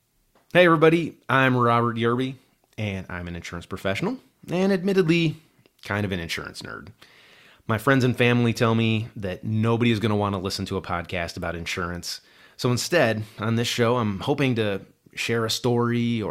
Hey, everybody, I'm Robert Yerby, and I'm an insurance professional, and admittedly, kind of an insurance nerd. My friends and family tell me that nobody is going to want to listen to a podcast about insurance. So instead, on this show, I'm hoping to share a story